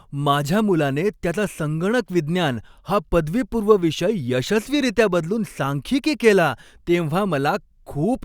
माझ्या मुलाने त्याचा संगणक विज्ञान हा पदवीपूर्व विषय यशस्वीरित्या बदलून सांख्यिकी केला तेव्हा मला खूप